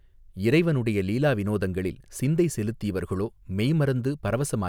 இறைவனுடைய லீலா வினோதங்களில் சிந்தை செலுத்தியவர்களோ மெய்மறந்து பரவசமாகி